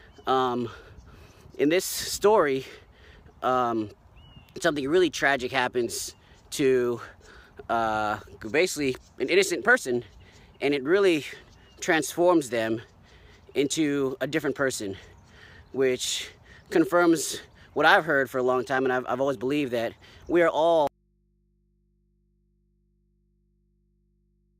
Um, in this story, um, something really tragic happens to uh, basically an innocent person, and it really transforms them into a different person, which confirms what I've heard for a long time, and I've, I've always believed that we are all